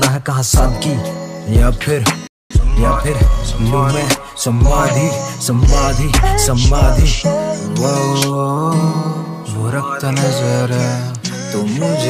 है कहाँ सादगी या फिर या फिर मैं समाधि समाधि समाधि वो रक्त नजर तो मुझको